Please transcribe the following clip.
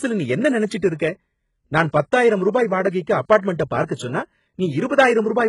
மனசுல நீ என்ன நினைச்சிட்டு இருக்க? நான் பத்தாயிரம் ரூபாய் வாடகைக்கு அபார்ட்மெண்ட்ட பார்க்க சொன்னா நீ இருபதாயிரம் ரூபாய்